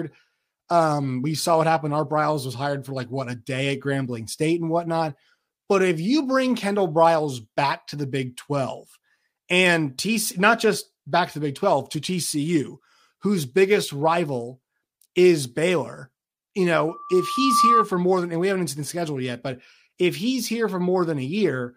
Um, we saw what happened. Art Briles was hired for like what a day at Grambling State and whatnot. But if you bring Kendall Briles back to the Big 12 and TC, not just back to the Big 12, to TCU, whose biggest rival is Baylor, you know, if he's here for more than, and we haven't seen the schedule yet, but if he's here for more than a year,